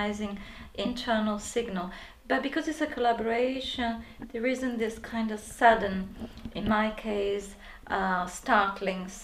internal signal but because it's a collaboration there isn't this kind of sudden in my case uh, startling